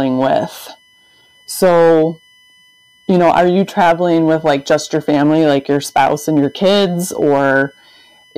with so you know are you traveling with like just your family like your spouse and your kids or